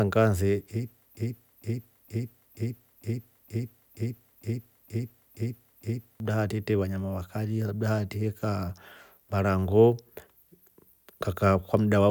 nganse itema labda haatri kwetre vanyama vakali, labda haatri ekaa varaango, nkakaa kwa mda wa